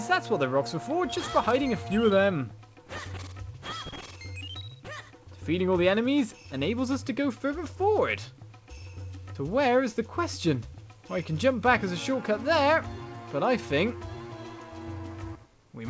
that's what the rocks were for, just for hiding a few of them. Defeating all the enemies enables us to go further forward. To where is the question? Well, I can jump back as a shortcut there, but I think we